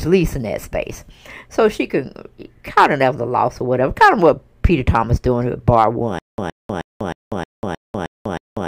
leasing that space. So she can kind of have the loss or whatever. Kind of what Peter Thomas doing with Bar One.